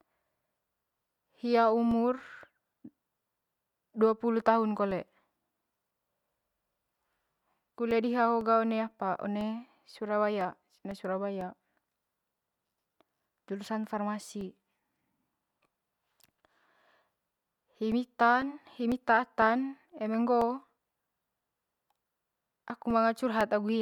hia umur dua pulu tahun kole kulia diha ho'o ga one surabaya oen surabaya terus jurusan farmasi hi mitan hi mita atan aku manga curhat agu